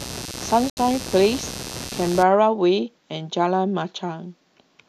Sunshine Place Canberra Way and Jalan Machang